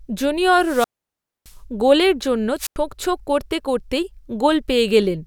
junior গোলের জন্য ছোঁকছোঁক করতে করতেই গোল, পেয়ে গেলেন